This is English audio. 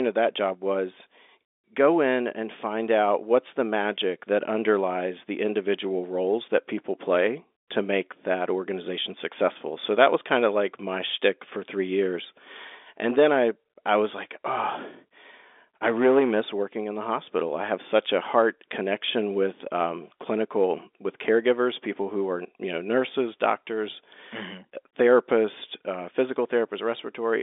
of that job was go in and find out what's the magic that underlies the individual roles that people play to make that organization successful. So that was kind of like my shtick for three years. And then I, I was like, oh, I really miss working in the hospital. I have such a heart connection with um, clinical, with caregivers, people who are, you know, nurses, doctors, mm-hmm. therapists, uh, physical therapists, respiratory,